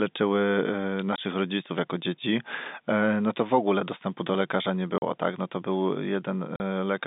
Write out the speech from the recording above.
leczyły naszych rodziców jako dzieci, no to w ogóle dostępu do lekarza nie było, tak, no to był jeden lekarz